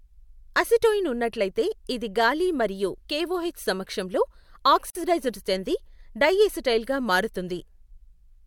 Acetoin ఉన్నట్లయితే ఇది గాలి మరియు కెఓహెచ్ సమక్షంలో ఆక్సిడైజ్డ్ చెంది డైఎసిటైల్గా మారుతుంది.